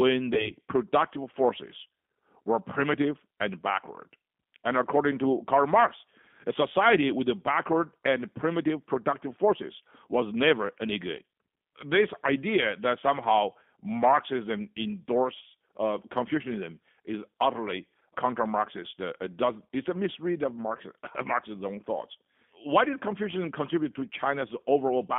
when the productive forces were primitive and backward. And according to Karl Marx, a society with the backward and primitive productive forces was never any good. This idea that somehow Marxism endorsed uh, Confucianism is utterly counter Marxist. Uh, does, it's a misread of Marx, Marx's own thoughts why did Confucianism contribute to China's overall